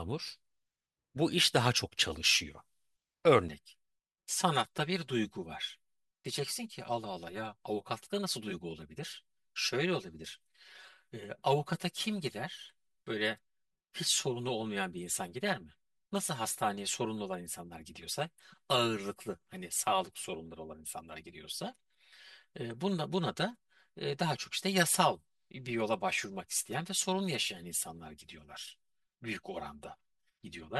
Yağmur, bu iş daha çok çalışıyor. Örnek, sanatta bir duygu var. Diyeceksin ki Allah Allah ya avukatlıkta nasıl duygu olabilir? Şöyle olabilir. Ee, avukata kim gider? Böyle hiç sorunu olmayan bir insan gider mi? Nasıl hastaneye sorunlu olan insanlar gidiyorsa, ağırlıklı hani sağlık sorunları olan insanlar gidiyorsa, e, bunda, buna da e, daha çok işte yasal bir yola başvurmak isteyen ve sorun yaşayan insanlar gidiyorlar. Büyük oranda gidiyorlar.